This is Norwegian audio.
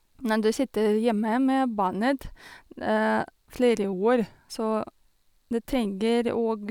når du sitter hjemme med barnet flere år, så du trenger å